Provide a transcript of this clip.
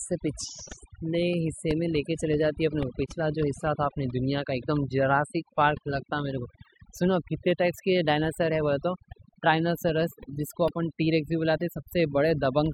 سے پچھلے حصے میں لے کے چلے جاتی. پچھلا جو حصہ تھا اپنے دنیا کا اکدم جراسک پارک لگتا میرے کو. سنو کتے ٹائپس کے ڈائنوسر ہے تو ٹرائنوسرس جس کو اپن ٹی ریکس بولاتے، سب سے بڑے دبنگ